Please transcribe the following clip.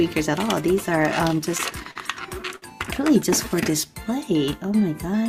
squeakers at all. These are um, just really just for display. Oh my gosh.